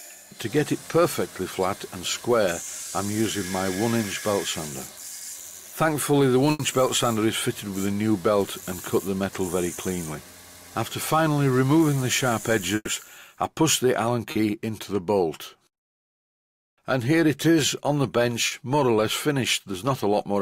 To get it perfectly flat and square, I'm using my 1-inch belt sander. Thankfully, the 1-inch belt sander is fitted with a new belt and cut the metal very cleanly. After finally removing the sharp edges, I push the Allen key into the bolt. And here it is on the bench, more or less finished. There's not a lot more